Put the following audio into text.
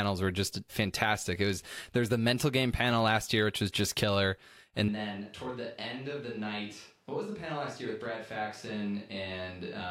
panels were just fantastic. It was there's the mental game panel last year, which was just killer, and then toward the end of the night, what was the panel last year with Brad Faxon and um,